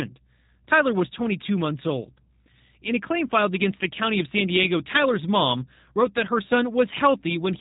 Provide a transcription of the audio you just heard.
Tyler was 22 months old. In a claim filed against the County of San Diego, Tyler's mom wrote that her son was healthy when